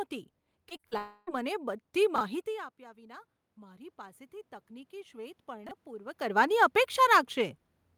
નહોતી કે મને બધી માહિતી આપ્યા વિના મારી પાસેથી તકનીકી શ્વેતપત્ર પૂર્ણ કરવાની અપેક્ષા રાખશે.